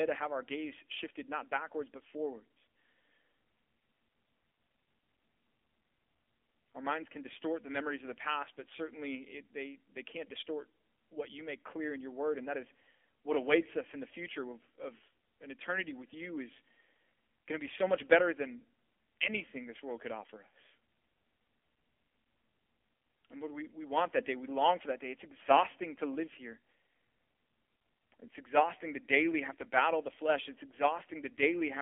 have our gaze shifted not backwards but forwards. Our minds can distort the memories of the past, but certainly it, they, they can't distort what you make clear in your word, and that is what awaits us in the future of, of an eternity with you is going to be so much better than anything this world could offer us. And Lord, we, we want that day. We long for that day. It's exhausting to live here. It's exhausting to daily have to battle the flesh. It's exhausting to daily have